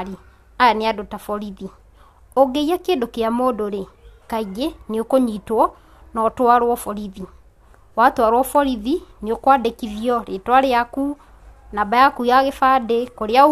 aya nĩ andũ ta borithi. Ũngĩiya kĩndũ kĩa mũndũ rĩ kaingĩ nĩũkũnyitwo notwaro borithi, watwaro borithi ,nĩũkwandithio rĩtwa rĩaku, namba yaku ya kibande ,kũrĩa